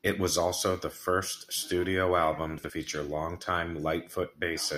It was also the first studio album to feature long-time Lightfoot bassist